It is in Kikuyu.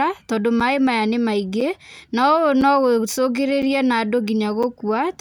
tondũ maĩ maya nĩ maingĩ. Na ũũ no gũcũngĩrĩrie na andũ nginya gũkua,